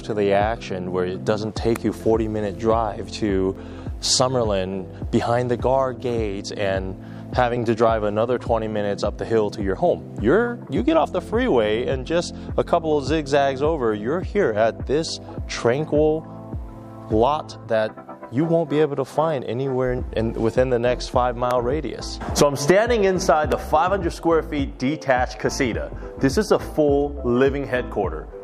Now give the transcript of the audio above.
to the action where it doesn't take you 40 minute drive to Summerlin behind the guard gates and having to drive another 20 minutes up the hill to your home. You're, you get off the freeway and just a couple of zigzags over, you're here at this tranquil lot that you won't be able to find anywhere in, within the next five mile radius. So I'm standing inside the 500 square feet detached casita. This is a full living headquarter.